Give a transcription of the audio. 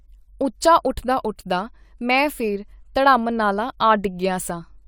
ਉੱਚਾ ਉੱਠਦਾ-ਉੱਠਦਾ ਮੈਂ ਫੇਰ ਧੜੰਮ ਨਾਲਾਂ ਆ ਡਿੱਗਿਆ ਸਾਂ.